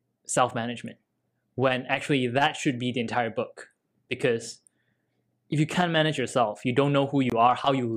self management, when actually that should be the entire book, because if you can't manage yourself, you don't know who you are, how you